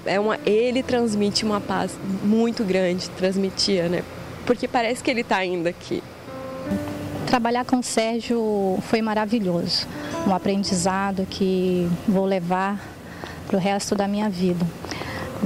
é uma, ele transmite uma paz muito grande, transmitia, né? Porque parece que ele está ainda aqui. Trabalhar com o Sérgio foi maravilhoso um aprendizado que vou levar para o resto da minha vida.